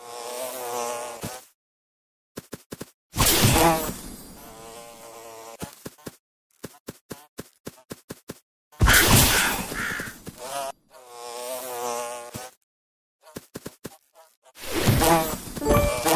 Yeah.